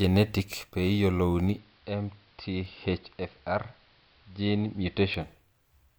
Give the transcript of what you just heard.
genetic peyiolouni MTHFR gene mutation?